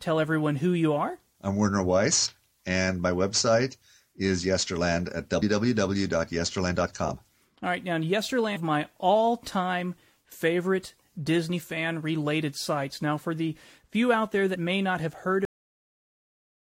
tell everyone who you are? I'm Werner Weiss, and my website is Yesterland at www.yesterland.com. All right, now Yesterland of my all time favorite Disney fan related sites. Now, for the few out there that may not have heard